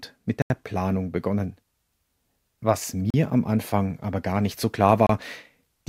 mit der Planung begonnen. Was mir am Anfang aber gar nicht so klar war,